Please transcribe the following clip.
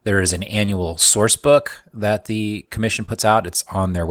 There is an annual source book that the commission puts out. It's on their